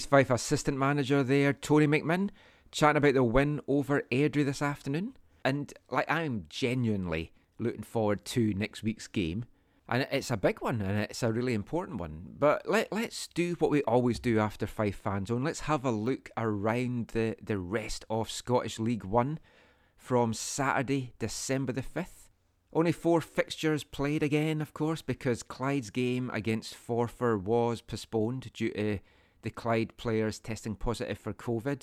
Fife assistant manager there, Tony McMinn, chatting about the win over Airdrie this afternoon. And like I'm genuinely looking forward to next week's game. And it's a big one and it's a really important one. But let, let's do what we always do after Fife Fan Zone. Let's have a look around the, the rest of Scottish League One from Saturday, December the 5th. Only four fixtures played again, of course, because Clyde's game against Forfar was postponed due to the Clyde players testing positive for COVID